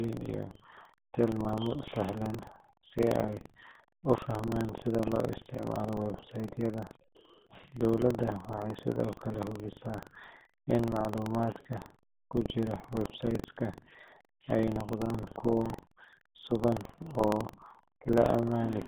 iyo tilmaamo sahlan si ay u fahmaan sida loo isticmaalo website-yada. Dowladda waxay sidoo kale hubisaa in macluumaadka ku jira websites-ka ay noqdaan kuwo sugan oo la aamini